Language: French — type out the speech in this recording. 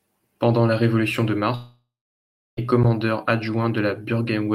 Pendant la révolution de mars, est commandeur adjoint de la Bürgerwehr